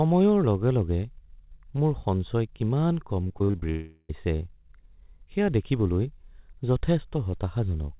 সময়ৰ লগে লগে মোৰ সঞ্চয় কিমান কমকৈ পাইছে সেয়া দেখিবলৈ যথেষ্ট হতাশাজনক।